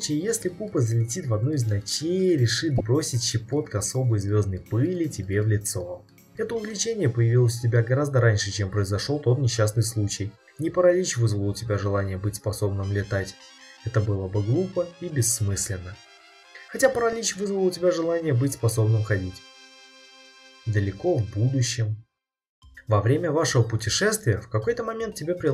если Пупа залетит в одну из ночей и решит бросить щепотку особой звездной пыли тебе в лицо. Это увлечение появилось у тебя гораздо раньше, чем произошел тот несчастный случай. Не паралич вызвал у тебя желание быть способным летать. Это было бы глупо и бессмысленно. Хотя паралич вызвал у тебя желание быть способным ходить. Далеко в будущем. Во время вашего путешествия в какой-то момент тебе